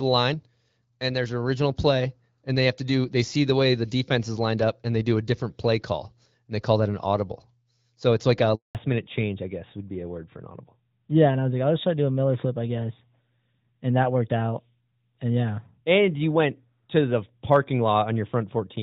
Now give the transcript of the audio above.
the line, and there's an original play, and they have to do. They see the way the defense is lined up, and they do a different play call, and they call that an audible. So it's like a last minute change, I guess, would be a word for an audible. Yeah, and I was like, I'll just try to do a Miller flip, I guess, and that worked out, and yeah. And you went to the parking lot on your front 14.